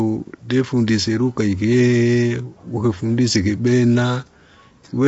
udifundise iluga ikii, ukifundise ikibena,